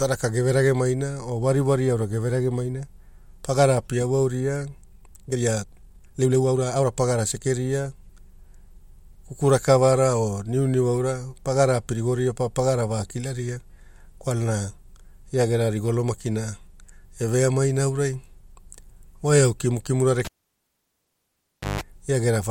taraka geverage maina o wariwari aora geverage maina pagara api ao aoria geria leuleu aura aora pagara sekeria, kuku rakavara o niuniu aura, pagara apirigoria pa pagara vaikilaria, kwalana ia gera rigolo makina eve amaina aurai voau kumukumura rekea ia gera